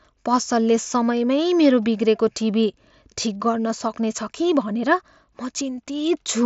पसलले समयमै मेरो बिग्रेको टिभी ठिक गर्न सक्नेछ के भनेर म चिन्तित छु।